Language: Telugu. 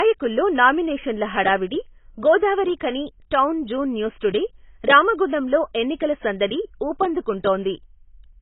నాయకుల్లో నామినేషన్ల హడావిడి, గోదావరిఖని టౌన్ జూన్ న్యూస్టుడే, రామగుండంలో ఎన్నికల సందడి, ఊపందకుంటోంది.